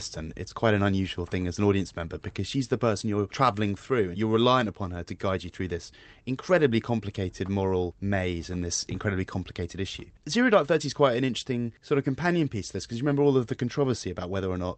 distant. It's quite an unusual thing as an audience member because she's the person you're traveling through. You're reliant upon her to guide you through this incredibly complicated moral maze and this incredibly complicated issue. Zero Dark Thirty is quite an interesting sort of companion piece to this because you remember all of the controversy about whether or not